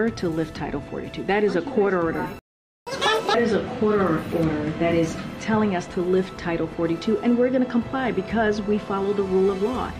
to lift Title 42. That is a court order. That that is a court order that is telling us to lift Title 42, and we're going to comply because we follow the rule of law.